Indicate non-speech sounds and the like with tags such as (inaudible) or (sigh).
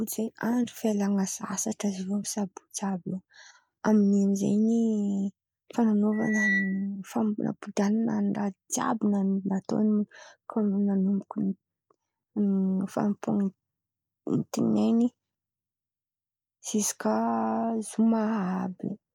zen̈y, andra fialan̈a sasatra zen̈y sabotsy àby io, amin̈'in̈y zen̈y fan̈anaovan̈a ny fan̈ampodian̈ana ny raha jiàby na-natao kô nanomboko (hesitation) fampa- tinain̈y ziska zoma àby io.